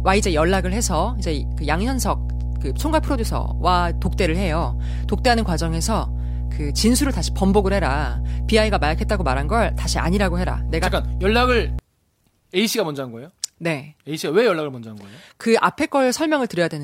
와이제 연락을 해서 이제 그 양현석 그 총괄 프로듀서와 독대를 해요. 독대하는 과정에서 그 진술을 다시 번복을 해라. 비아이가 마약했다고 말한 걸 다시 아니라고 해라. 내가 잠깐 연락을 A 씨가 먼저 한 거예요? 네. A 씨가 왜 연락을 먼저 한 거예요? 그 앞에 걸 설명을 드려야